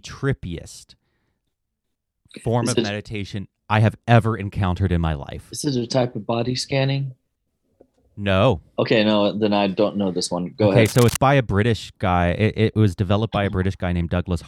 trippiest form of meditation I have ever encountered in my life. This Is a type of body scanning? No. Okay, no, then I don't know this one. Go okay, ahead. Okay, so it's by a British guy. It, it was developed by a mm-hmm. British guy named Douglas